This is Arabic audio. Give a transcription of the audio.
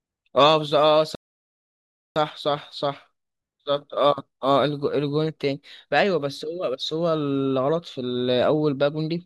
اه بز... اه صح صح صح بالظبط اه اه الجو- الجون التاني بقى ايوه بس هو بس هو الغلط في الاول بقى جون دي